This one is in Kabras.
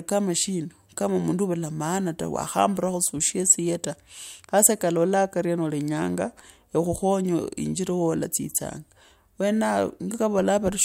kama shina, kama mundu wala maana ta, wakhumbirakho si hashesiye ta. Hesa kalola kavye nee olenyanga ekhukhonye injira wo la tsitsanga, wenao nikokaavavolaa vari